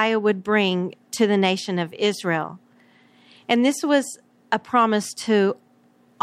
would bring to the nation of Israel. And this was a promise to